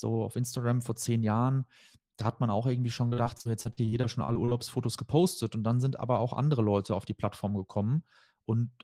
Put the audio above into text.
so auf Instagram vor zehn Jahren, da hat man auch irgendwie schon gedacht, so jetzt hat hier jeder schon alle Urlaubsfotos gepostet. Und dann sind aber auch andere Leute auf die Plattform gekommen und